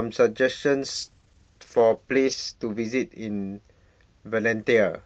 suggestions For Places to visit in Valletta